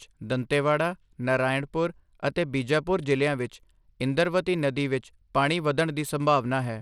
ਦੰਤੇਵਾੜਾ, ਨਰਾਯਣਪੁਰ ਅਤੇ ਬੀਜਾਪੁਰ ਜ਼ਿਲ੍ਹਿਆਂ ਵਿੱਚ ਇੰਦਰਵਤੀ ਨਦੀ ਵਿੱਚ ਪਾਣੀ ਵੱਧਣ ਦੀ ਸੰਭਾਵਨਾ ਹੈ।